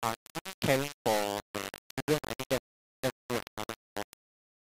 are truly caring for their children I think that's that's also another important thing to consider